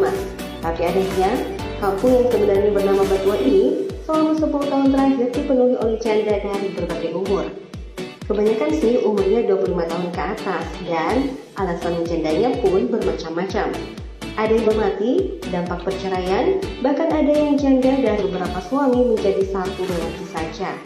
Tapi anehnya, kampung yang sebenarnya bernama Batuan ini selama 10 tahun terakhir dipenuhi oleh janda dari berbagai umur. Kebanyakan sih umurnya 25 tahun ke atas dan alasan jandanya pun bermacam-macam. Ada yang mati, dampak perceraian, bahkan ada yang janda dari beberapa suami menjadi satu lelaki saja.